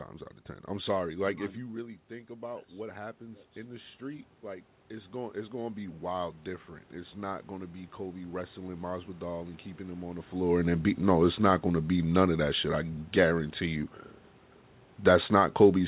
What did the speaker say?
times out of ten. I'm sorry. Like, if you really think about what happens in the street, like it's going it's going to be wild different. It's not going to be Kobe wrestling Masvidal and keeping him on the floor and then beat. No, it's not going to be none of that shit. I guarantee you. That's not Kobe's